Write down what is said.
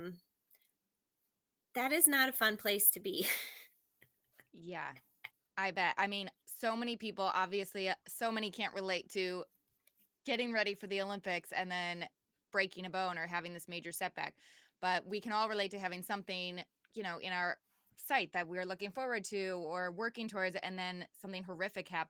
that is not a fun place to be. Yeah. I bet. I mean, so many people obviously uh, so many can't relate to getting ready for the Olympics and then breaking a bone or having this major setback. But we can all relate to having something, you know, in our sight that we're looking forward to or working towards and then something horrific